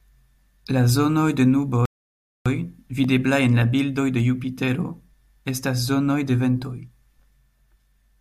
La zonoj de nuboj videblaj en la bildoj de Jupitero estas zonoj de ventoj.